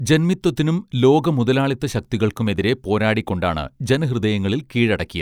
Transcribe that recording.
ജൻമിത്തത്തിനും ലോകമുതലാളിത്ത ശക്തികൾക്കും എതിരെ പോരാടിക്കൊണ്ടാണ് ജനഹൃദയങ്ങളിൽ കീഴടക്കിയത്